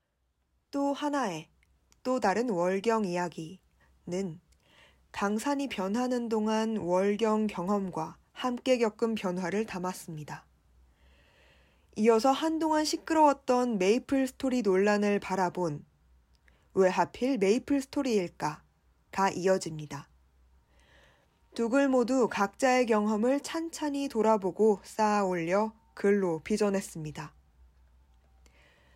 또 하나의 또 다른 월경 이야기는 강산이 변하는 동안 월경 경험과 함께 겪은 변화를 담았습니다. 이어서 한동안 시끄러웠던 메이플 스토리 논란을 바라본 왜 하필 메이플 스토리일까가 이어집니다. 두글 모두 각자의 경험을 찬찬히 돌아보고 쌓아 올려 글로 빚어냈습니다.